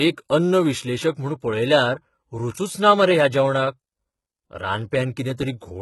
एक अन्न विश्लेशक म्हूण पळयल्यार रूचूच ना मरे ह्या जेवणाक. रांदप्यान कितें तरी घोळ